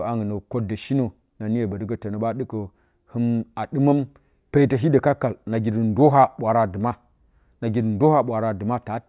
aungnə koddə shenə nanyə ɓotɨgə dənə ɓa dakə hima ɗɨmən petə hiɗə kalkə nag dɨ dəha ɓwaara dɨma nagi dɨ da ta